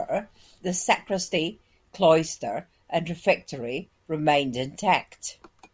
the sacristy, cloister, and refectory remained intact.